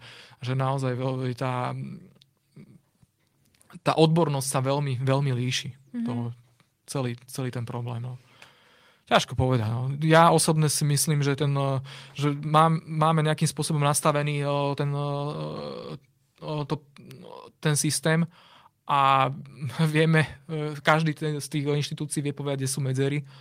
že naozaj tá, tá odbornosť sa veľmi, veľmi líši. Mm-hmm. To, celý, celý ten problém. No. Ťažko povedať. No. Ja osobne si myslím, že, ten, že mám, máme nejakým spôsobom nastavený eh, ten, eh, eh, to, ten systém a vieme, každý z tých inštitúcií vie povedať, kde sú medzery